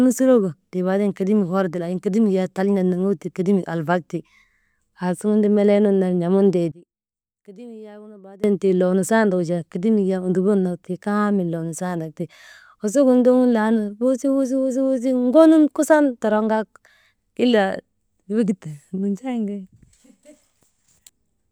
nusurogu tii baaden kedemik horti laakin kedemik yak tal n̰at nurŋok tik tii kedemik albak ti aasuŋunti melee nun ner n̰amun tee ti. Kedemik yak tii baaden loo nusandagu jaa kedemik ondubon nak ti tii kaamil loo nusandak ti, wasigin ndogun laanu wusi, wusi, wusi ŋonun kusan toroŋka ila «hesitation»